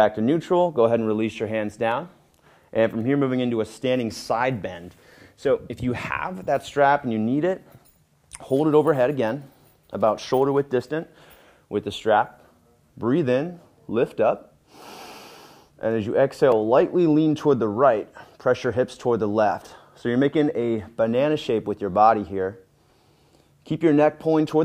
back to neutral. Go ahead and release your hands down. And from here, moving into a standing side bend. So if you have that strap and you need it, hold it overhead again, about shoulder width distant with the strap. Breathe in, lift up. And as you exhale, lightly lean toward the right, press your hips toward the left. So you're making a banana shape with your body here. Keep your neck pulling toward